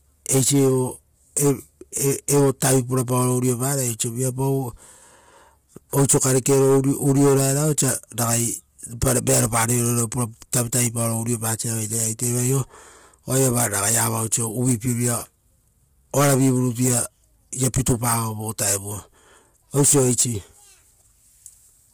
eisi evo tavi purapaoro urio parai, oiso viapau oiso karekeoro uriora era osa ragai pa vearopa rugoro tavitavi paoro uriopa sera vaitereo aite vaio. Oaiava ragai a vao oiso uvuipie vira oaravurutu ia pitupavo vo vutao ia oiso eisi.